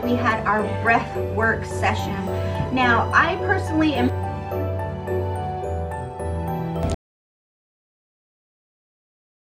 we had our breath work session. Now, I personally am